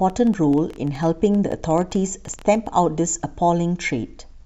important role in helping the authorities stamp out this appalling trade